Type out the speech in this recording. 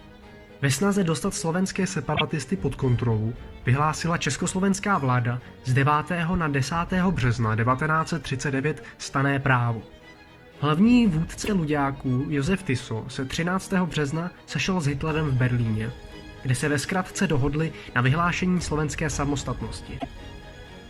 Ve snaze dostat slovenské separatisty pod kontrolu vyhlásila československá vláda z 9. na 10. března 1939 stané právo. Hlavní vůdce luďáků Josef Tiso se 13. března sešel s Hitlerem v Berlíně, kde se ve zkratce dohodli na vyhlášení slovenské samostatnosti.